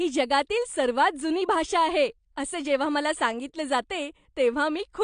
ही जगातील सर्वात जुनी भाषा आहे असे जेव्हा मला सांगितलं जाते, तेव्हा मी